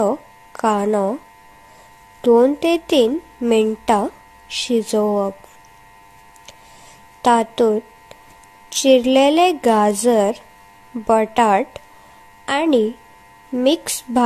कांदों दोन ते तीन मिन्टां शिजवप। तातुत चिरलेले गाझर, बटाट, आनी मिक्स